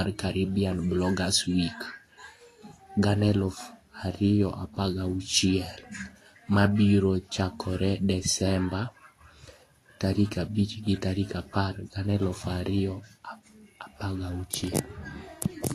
mar Caribbean Bloggers Week 2016 (#CBW2016) ma biro chakore Desemba 5-10, 2016.